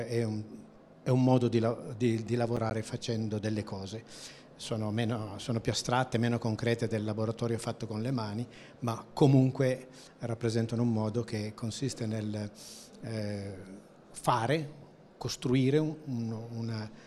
è un, è un modo di, di, di, lavorare facendo delle cose. Sono, meno, sono più astratte, meno concrete del laboratorio fatto con le mani, ma comunque rappresentano un modo che consiste nel eh, fare, costruire un, una,